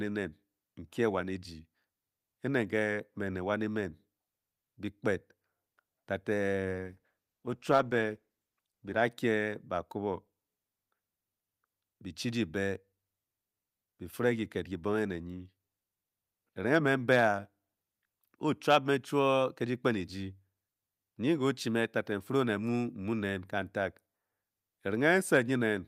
enen nuie wan eji ene ke me ne wan emen bi gped tete oheas be be na ket kibonge ne nyi. Eringe me mbe'a o chuab me chou ke di gben eji nyl ke ochi me tede efeve oned me mnyen icautag. Eringe nsed ruyin nen